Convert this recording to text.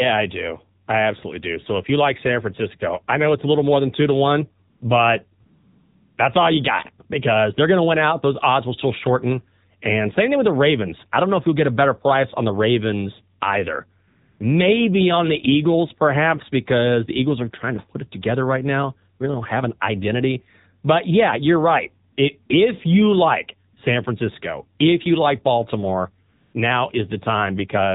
Yeah, I do. I absolutely do. So if you like San Francisco, I know it's a little more than two to one, but that's all you got because they're going to win out. Those odds will still shorten. And same thing with the Ravens. I don't know if you'll get a better price on the Ravens either. Maybe on the Eagles, perhaps, because the Eagles are trying to put it together right now. Really don't have an identity. But yeah, you're right. It, if you like San Francisco, if you like Baltimore, now is the time because